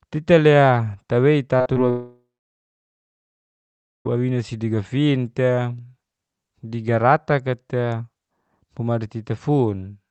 titale'a tawei tatur wawina sidi gafin te, digarataka'te bumari titafun.